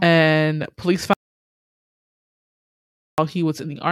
And police found while he was in the army,